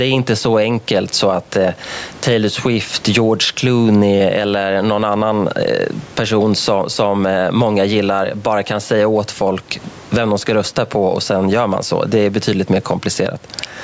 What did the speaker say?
är inte så enkelt så att eh, Taylor Swift, George Clooney eller någon annan eh, person som, som eh, många gillar bara kan säga åt folk vem de ska rösta på och sen gör man så. Det är betydligt mer komplicerat.